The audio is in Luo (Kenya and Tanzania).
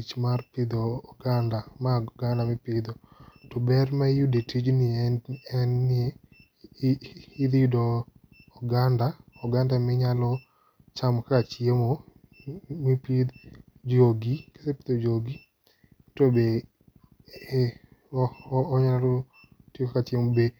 mar pidho oganda magi oganda mipidho, to ber maiyude tijni en en ni idhi yudo oganda oganda minyalo chamo kaka chiemo mipidh jogi .Kisepidho jogi to be onyalo tiyo kaka chiemo be